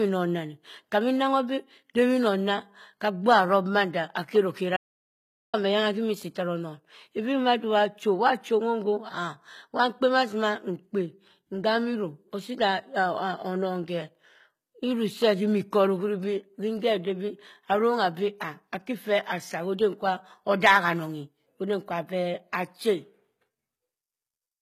inon ranni tabinnangho bii debhinon naa kha agbuha aropmanda akherokhera ham eyangha himinsi tara onon. evin made iwacho, wa cho waa nkhong ah, waa mkpeh ma sii ma mkpe irru osi daa onon khe irru seh himi korr ohuribi simi khe odebi arongha bii ah aki ffeh saa hodem kwo odagha anonghe. oning kwa beh achi e.